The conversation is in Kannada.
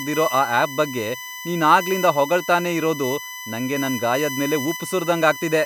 ಆ ಆಪ್ ಬಗ್ಗೆ ನೀನ್ ಆಗ್ಲಿಂದ ಹೊಗಳ್ತಾನೇ ಇರೋದು ನಂಗೆ ನನ್ ಗಾಯದ್ ಮೇಲ್ ಉಪ್ಪ್ ಸುರ್ದಂಗ್ ಆಗ್ತಿದೆ.